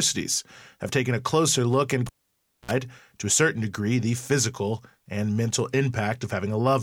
universities have taken a closer look and to a certain degree, the physical and mental impact of having a loved